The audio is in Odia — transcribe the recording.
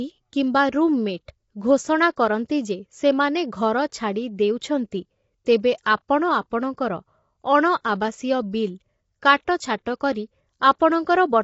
କିମ୍ବା ରୁମ୍‌ମେଟ୍ ଘୋଷଣା କରନ୍ତି ଯେ ସେମାନେ ଘର ଛାଡ଼ିଦେଉଛନ୍ତି, ତେବେ ଆପଣ ଆପଣଙ୍କର ଅଣ ଆବାସୀୟ ବିଲ୍‌ କାଟଛାଟ କରି ଆପଣଙ୍କର